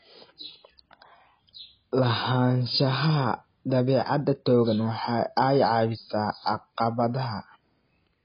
Lahaanshaha dabeecad togan waxa ay caawisaa caqabadaha.